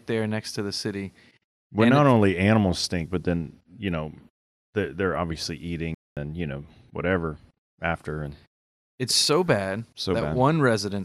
there next to the city. Well, not only animals stink, but then you know they're, they're obviously eating, then you know whatever after, and it's so bad so that bad. one resident